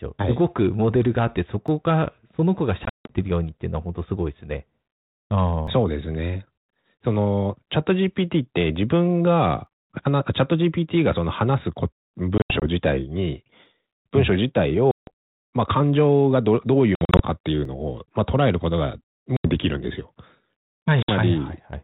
ょう、はい、動くモデルがあって、そこが、その子が喋ってるようにっていうのは本当すごいですね。そうですね。その、チャット GPT って自分が、チャット GPT がその話す文章自体に、文章自体を、まあ感情がどういうものかっていうのを、まあ捉えることがもきるんですよ。つまり、チ